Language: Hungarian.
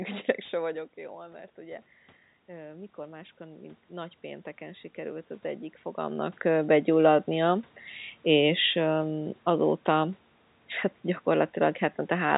se vagyok jól, mert ugye öm, mikor máskor, mint nagy pénteken sikerült az egyik fogamnak begyulladnia, és öm, azóta hát gyakorlatilag hetente